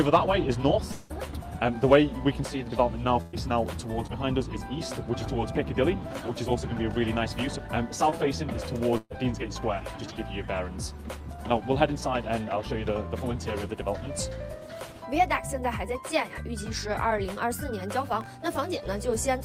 Over that way is north. Oh, um, the way we can see the development now facing out towards behind us is east, which is towards Piccadilly, which is also going to be a really nice view. So, um, south facing is towards Deansgate Square, just to give you your bearings. Now we'll head inside and I'll show you the, the full interior of the development. Viaduct 现在还在建呀，预计是二零二四年交房。那房姐呢，就先